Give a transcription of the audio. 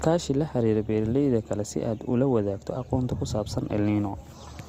Iskaashi La xiriir beeralayda kale si aad ula wadaagto aqoonta ku saabsan El Niño.